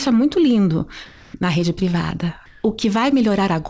isso é muito lindo na rede privada. O que vai melhorar